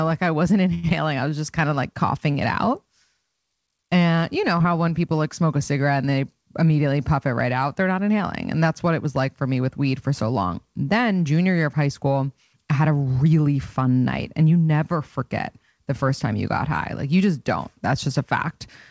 like I wasn't inhaling. I was just kind of like coughing it out. And you know how when people like smoke a cigarette and they immediately puff it right out, they're not inhaling. And that's what it was like for me with weed for so long. Then junior year of high school, I had a really fun night and you never forget the first time you got high. Like you just don't. That's just a fact.